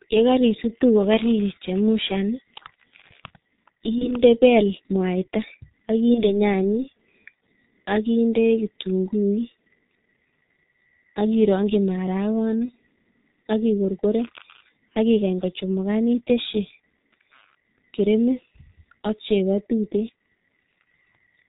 ye karisutu kokarichemshan ii ibel mwaita ak nyany'ik, ak inde kitunguik, ak ironkyi marakoni ak ikorkoren ak igany kochumugan itesyi kirimit ak chego tuten